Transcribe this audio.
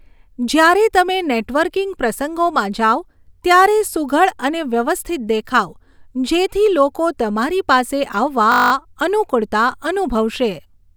જ્યારે તમે નેટવર્કિંગ પ્રસંગોમાં જાવ ત્યારે સુઘડ અને વ્યવસ્થિત દેખાવ, જેથી લોકો તમારી પાસે આવવા અનુકુળતા અનુભવશે.